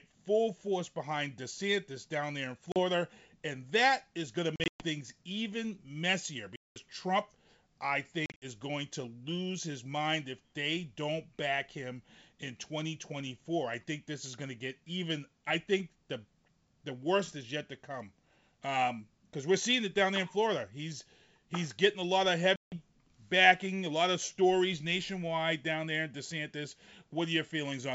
full force behind DeSantis down there in Florida. And that is going to make things even messier because Trump, I think, is going to lose his mind if they don't back him in 2024. I think this is going to get even. I think the the worst is yet to come because um, we're seeing it down there in Florida. He's he's getting a lot of heavy backing, a lot of stories nationwide down there in DeSantis. What are your feelings on